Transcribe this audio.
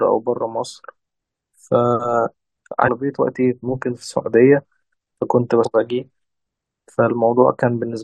او بره مصر فعشان اغلبيه وقتي ممكن في السعوديه فكنت وباجي فالموضوع كان بالنسبة